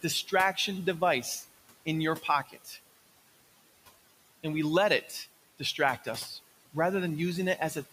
distraction device in your pocket. And we let it distract us rather than using it as a